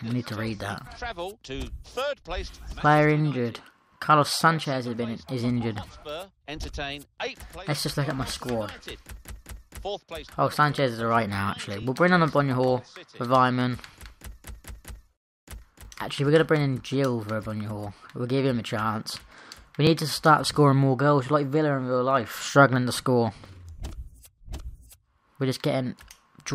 I need to read that. Travel to third place. Player injured. Carlos Sanchez has been is injured. Let's just look at my squad. Oh, Sanchez is alright now. Actually, we'll bring on a Hall for Weimann. Actually, we're gonna bring in Jill for a Hall. We'll give him a chance. We need to start scoring more goals, like Villa in real life, struggling to score. We're just getting